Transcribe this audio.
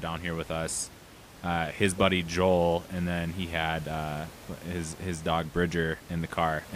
down here with us, uh, his buddy Joel, and then he had uh, his his dog Bridger in the car,